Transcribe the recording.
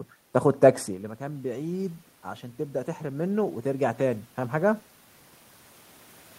تاخد تاكسي لمكان بعيد عشان تبدا تحرم منه وترجع تاني فاهم حاجه